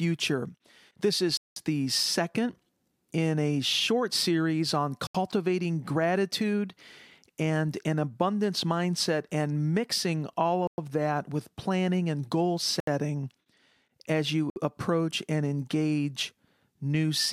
future? This is the second in a short series on cultivating gratitude and an abundance mindset and mixing all of that with planning and goal setting as you approach and engage new